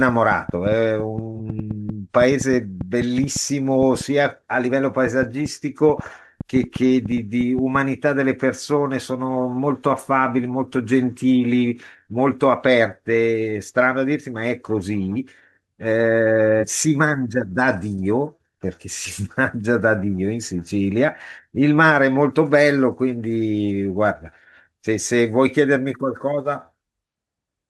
innamorato. È un paese bellissimo sia a livello paesaggistico che, che di, di umanità delle persone. Sono molto affabili, molto gentili, molto aperte. Strano a dirsi, ma è così. Eh, si mangia da Dio, perché si mangia da Dio in Sicilia il mare è molto bello, quindi guarda, se, se vuoi chiedermi qualcosa,